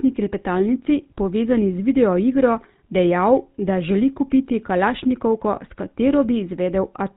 klepetalnici, povezani z video igro, dejal, da želi kupiti kalašnikovko, s katero bi izvedel